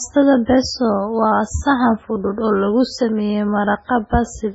Baastada Pesto waa saxan fudud oo lagu sameeyay maraqa basil